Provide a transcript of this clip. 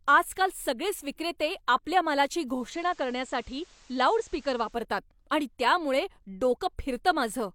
आजकाल सगळेच विक्रेते आपल्या मालाची घोषणा करण्यासाठी लाऊडस्पीकर वापरतात आणि त्यामुळे डोकं फिरतं माझं.